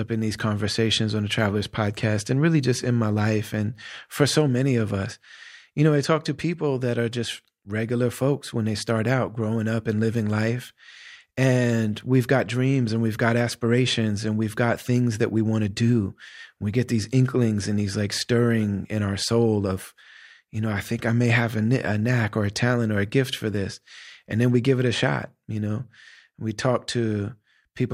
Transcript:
up in these conversations on the Travelers podcast and really just in my life and for so many of us, you know, I talk to people that are just regular folks when they start out growing up and living life. And we've got dreams and we've got aspirations and we've got things that we want to do. We get these inklings and these like stirring in our soul of, you know, I think I may have a, a knack or a talent or a gift for this. And then we give it a shot, you know. We talk to people